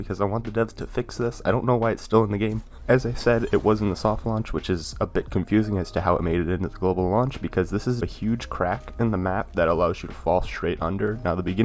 because I want the devs to fix this. I don't know why it's still in the game. As I said, it was in the soft launch, which is a bit confusing as to how it made it into the global launch because this is a huge crack in the map that allows you to fall straight under. Now, the beginning